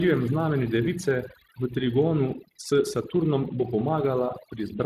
marljivem znamenju device, v trigonu s Saturnom, bo pomagala pri